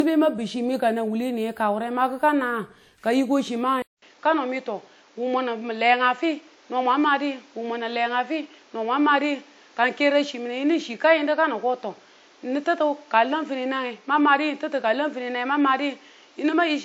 yinibe ma be mabu chika nan wule ni ye ka wure ma kikanang? ka yiko chimang e ka no mi wumo no wumi lenga fi no mang madi ying ka n kera chi mine yinu n chi ka yindu tittu ka lam finenange mang madi ying fittu ka a lam finenange no mang madi ying yinu mang yi